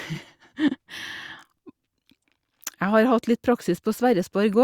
Jeg har hatt litt praksis på Sverresborg óg.